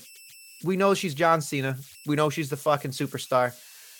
we know she's John Cena. We know she's the fucking superstar.